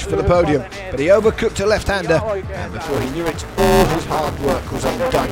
for the podium, but he overcooked a left-hander, and before he knew it, all his hard work was undone.